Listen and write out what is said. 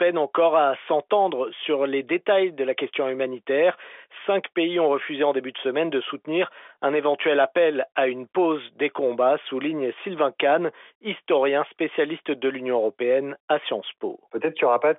peinent encore à s'entendre sur les détails de la question humanitaire. Cinq pays ont refusé en début de semaine de soutenir un éventuel appel à une pause des combats, souligne Sylvain Kahn, historien spécialiste de l'Union européenne à Sciences Po. Peut-être qu'il n'y aura pas de